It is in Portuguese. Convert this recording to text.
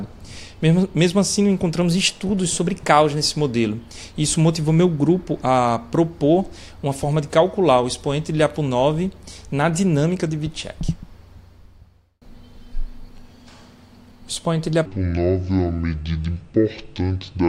Mesmo, mesmo assim, não encontramos estudos sobre caos nesse modelo. Isso motivou meu grupo a propor uma forma de calcular o expoente de Lyapunov na dinâmica de Vichek. O expoente de Lyapunov é uma medida importante da